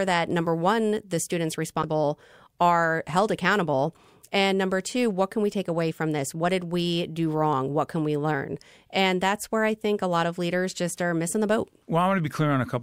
that number one, the students responsible are held accountable? And number two, what can we take away from this? What did we do wrong? What can we learn? And that's where I think a lot of leaders just are missing the boat. Well, I want to be clear on a couple